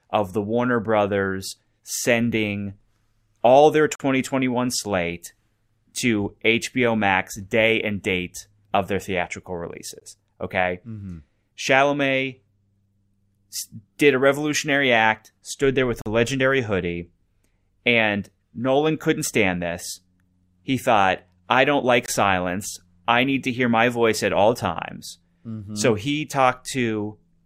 of the Warner Brothers sending all their 2021 slate to HBO Max day and date of their theatrical releases. Okay. Mm-hmm. Chalamet did a revolutionary act, stood there with a legendary hoodie, and Nolan couldn't stand this. He thought, I don't like silence. I need to hear my voice at all times. Mm-hmm. So he talked to